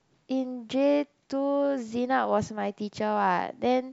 in J two Zena was my teacher what then